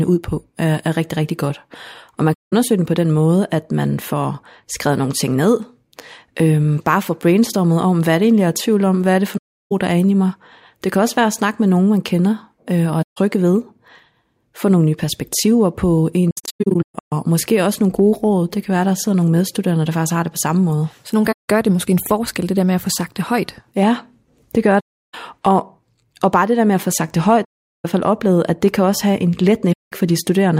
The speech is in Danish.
ud på, er, rigtig, rigtig godt. Og man undersøge den på den måde, at man får skrevet nogle ting ned, øhm, bare får brainstormet om, hvad det egentlig er tvivl om, hvad er det for der er inde i mig. Det kan også være at snakke med nogen, man kender øh, og er trygge ved. Få nogle nye perspektiver på ens tvivl, og måske også nogle gode råd. Det kan være, der sidder nogle medstuderende, der faktisk har det på samme måde. Så nogle gange gør det måske en forskel, det der med at få sagt det højt. Ja, det gør Og, og bare det der med at få sagt det højt, hvert fald oplevet, at det kan også have en lettende for de studerende.